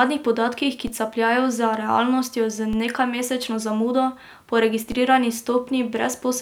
uradnih podatkih, ki capljajo za realnostjo z nekajmesečno zamudo, po registrirani stopnji